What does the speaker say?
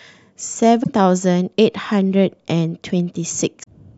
seven thousand eight hundred and twenty sixth